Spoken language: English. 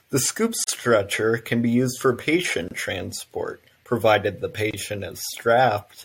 The scoop stretcher can be used for patient transport, provided the patient is strapped.